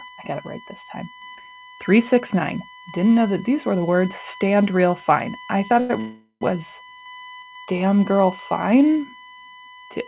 I got it right this time. 369. Didn't know that these were the words stand real fine. I thought it was damn girl fine.